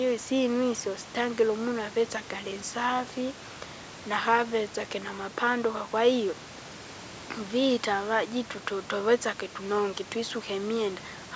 isinu isyo stangire umuna avetsage alinsafi, nakavesage namapanduka kwahiyo, mvita avajitu tu- tuwesake tunongi twisuke imwenda